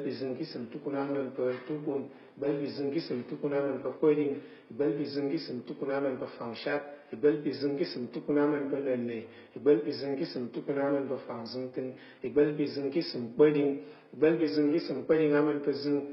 pa̱ ìzəng ka̱ səm tukun aman pa̱ tukun, igba̱l pa̱ ìzəng ka̱ səm tukun aman pa̱ kpa̱ɗing, igba̱l pa̱ ìzəng ka̱ səm tukun aman pa̱ fangshat. igba̱l pa̱ ìzəng ka̱ səm tukun aman pa̱ na̱nne, igba̱l pa̱ ìzəng ka̱ səm tukun aman pa̱ fangzəngtəng, igba̱l pa̱ ìzəng ka̱ isəm kpa̱ɗing. igba̱l pa̱ ìzəng ka̱ isəm kpa̱ɗing ama̱n zəng,